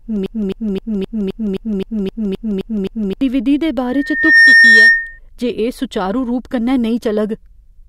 गतिविधि दे बारे च धुक धुकी ऐ जे एह् सुचारू रूप कन्नै नेईं चलग।